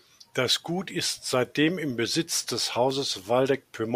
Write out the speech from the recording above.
Das Gut ist seitdem im Besitz des Hauses Waldeck-Pyrmont,